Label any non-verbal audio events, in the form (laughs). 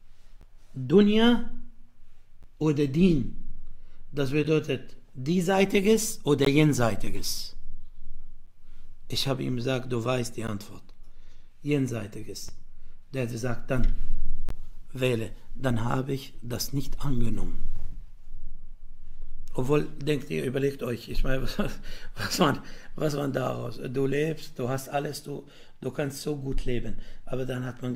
Dunja oder Din. Das bedeutet diesseitiges oder jenseitiges. Ich habe ihm gesagt, du weißt die Antwort jenseitiges, der sagt, dann wähle, dann habe ich das nicht angenommen. Obwohl, denkt ihr, überlegt euch, ich meine, (laughs) was, was, man, was man daraus, du lebst, du hast alles, du, du kannst so gut leben, aber dann hat man